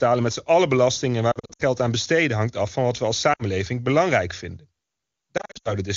betalen met z'n allen belastingen waar we dat geld aan besteden hangt af van wat we als samenleving belangrijk vinden. Daar zou de